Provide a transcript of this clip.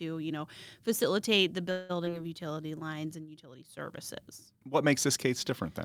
to, you know, facilitate the building of utility lines and utility services. What makes this case different